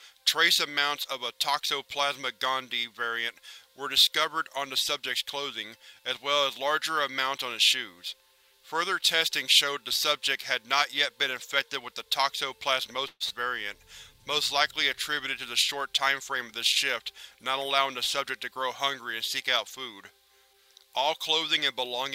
trace amounts of a Toxoplasma gondii variant were discovered on the subject's clothing, as well as larger amounts on his shoes. Further testing showed the subject had not yet been infected with the toxoplasmosis variant, most likely attributed to the short time frame of this shift not allowing the subject to grow hungry and seek out food. All clothing and belongings